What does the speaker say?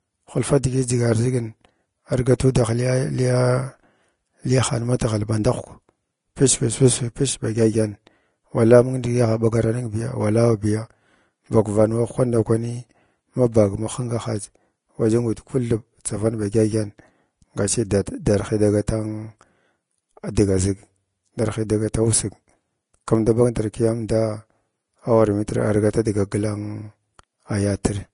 hulfa digi dzigar dzigin ar gatudghliya liya liyahan matghal band ahwka pis pis pish ha dyədyən wala mung nidigi a ɓagara ningbiya walaw biya vak vak wana ndakwani ma davuna mahinga hats wajen nug kul thin tsavan ba dyədyən gashi derhi dagatz digaʒtga darhi agat ussig kum agal ndar th yamda awannamits dga glan a yaatr.